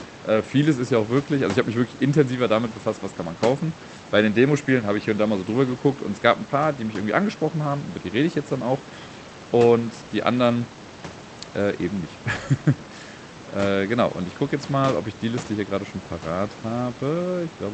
Äh, vieles ist ja auch wirklich, also ich habe mich wirklich intensiver damit befasst, was kann man kaufen. Bei den Demospielen habe ich hier und da mal so drüber geguckt und es gab ein paar, die mich irgendwie angesprochen haben, über die rede ich jetzt dann auch. Und die anderen, äh, eben nicht. äh, genau, und ich gucke jetzt mal, ob ich die Liste hier gerade schon parat habe. Ich glaube,